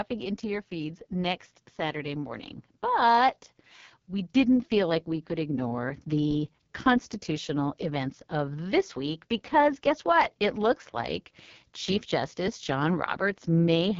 dropping into your feeds next Saturday morning. But we didn't feel like we could ignore the constitutional events of this week because guess what? It looks like Chief Justice John Roberts may